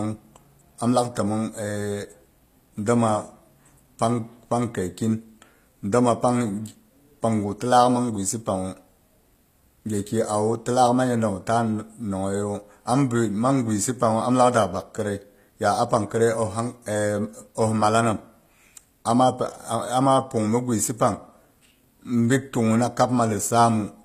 timmong domma pang pang kai kin, domma pang pangu tilak mang guisi panghu ge ki awu ti laak mang yadaguta a nongyeyu ammang guisi pang am lak da bak khirai, ya a pang khirai ohs malla ham amma pi, pung mi guisi pang bi kiguna kab mal let a sam mu.